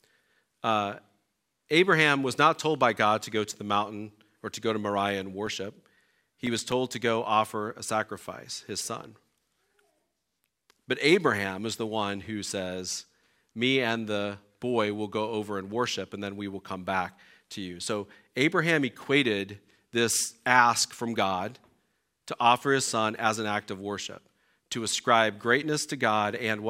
Uh, Abraham was not told by God to go to the mountain or to go to Moriah and worship. He was told to go offer a sacrifice, his son. But Abraham is the one who says, Me and the boy will go over and worship, and then we will come back to you. So Abraham equated this ask from God to offer his son as an act of worship, to ascribe greatness to God and